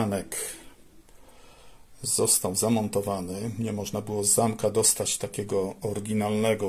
zamek został zamontowany. Nie można było z zamka dostać takiego oryginalnego,